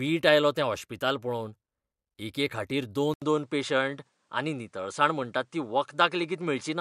वीट आयलो तें ओश्पिताल पळोवन. एके खाटीर दोन, दोन पेशंट, आनी नितळसाण म्हणटात ती वखदाक लेगीत मेळचिना.